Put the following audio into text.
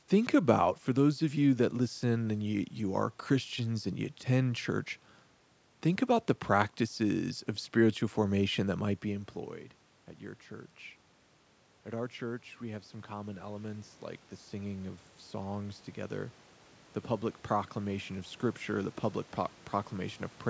think about for those of you that listen and you, you are Christians and you attend church, think about the practices of spiritual formation that might be employed at your church. At our church, we have some common elements like the singing of songs together, the public proclamation of scripture, the public pro- proclamation of